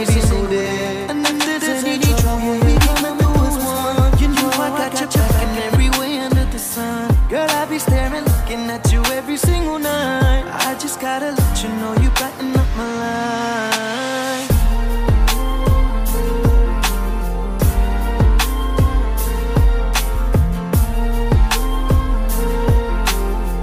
every single day And if there's any trouble, yeah, we coming through as one You know I got your back in every way under the sun Girl, I be staring, looking at you every single night I just gotta let you know